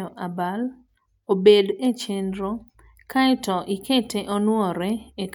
abal obed e chenro kae to ikete onwore e